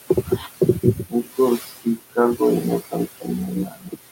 nirwo rusika rwonyine rudutandukanya n’Imana.